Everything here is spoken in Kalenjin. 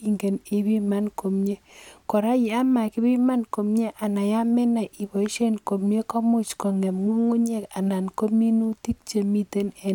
ingen ipiman komnye. Kora, yon makipiman komnye anan yon menai ipoishe komnye komuch kongem ngungunyek anan ko minutik chemiten eng